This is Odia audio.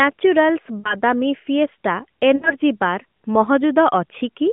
ନ୍ୟାଚୁରାଲ୍ସ ବାଦାମି ଫିଏଷ୍ଟା ଏନର୍ଜି ବାର୍‌ ମହଜୁଦ ଅଛି କି?